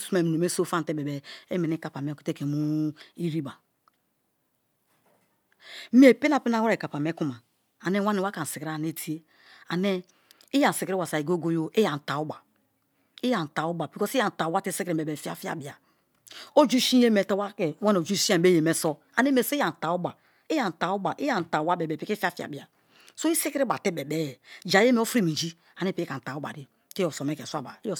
simai muno me so famate-bere-e i meni kapa me ekite ke mu ireba, mie pina pina were kapa me lama ane wa ni wake ani sikirie ani tie ane i ani sikiri wa saki goye-goye i ani tawu ba, i ani tawu ba because i ani tawuwu te sikirim bebe-e fiafia bia, oju sinye me te wake wana oju sinbe yeme so ane me so i ani tuwa-a ba i ani tawu-a bebe-e piki fiafia bia so isikiriba te bebe-e jai emi owu ofriminji ane i piki ke ani tau wariye i sin me ke swaba i oson